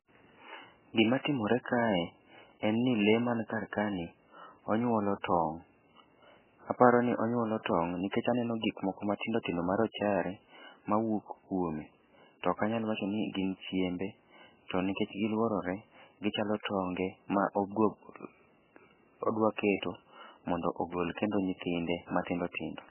Gimatimore kae en ni lee man karkani onyuolo tong'. Aparo ni onyuolo tong' nikech aneno gikmoko matindotindo marochare mawuok kuome to okanyal wacho ni gin chiembe to nikech giluorore gichalo tonge ma odwaketo mondo ogol kendo nyithinde matindotindo.